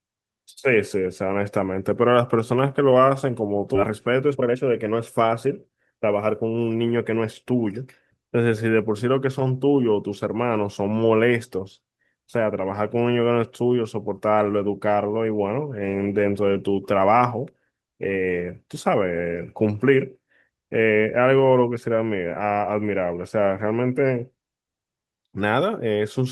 sí, sí, o sea, honestamente, pero las personas que lo hacen como tú, las respeto es por el hecho de que no es fácil trabajar con un niño que no es tuyo. Entonces, si de por sí lo que son tuyos o tus hermanos son molestos, o sea, trabajar con un niño que no es tuyo, soportarlo, educarlo y bueno, en- dentro de tu trabajo, eh, tú sabes, cumplir, eh, algo lo que será admi- a- admirable. O sea, realmente... Nada, eh, eso es